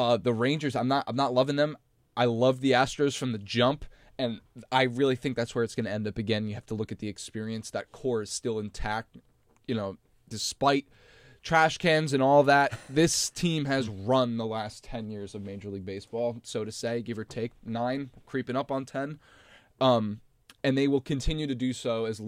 uh, the Rangers, I'm not, I'm not loving them. I love the Astros from the jump, and I really think that's where it's going to end up again. You have to look at the experience. That core is still intact. You know, despite trash cans and all that. This team has run the last 10 years of Major League Baseball, so to say, give or take, nine, creeping up on 10. Um, and they will continue to do so as